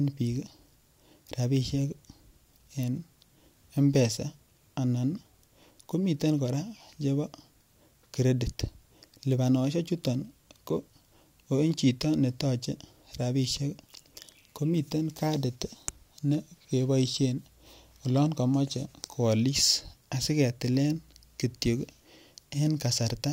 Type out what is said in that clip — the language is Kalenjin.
biik rabishek iih en Mpesa anan komiten koraa chebo credit, libaonoshek chuton ko en chito netoche rabishek iih komiten kadiit negeboishen yoon komoche kwoliis asigetileen kityo en kasarta